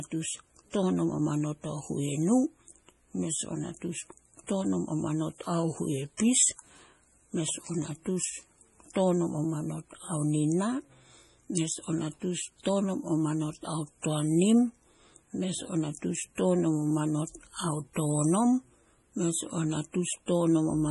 natus tonom o manot ao huenu, mes o natus tonom o manot ao huepis, mes o natus tonom o manot ao nina, mes o natus tonom o manot ao tanim, mes o natus tonom o manot ao tonom, mes o natus tonom o